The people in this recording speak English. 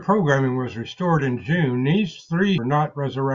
programming was restored in June, these three were not resurrected.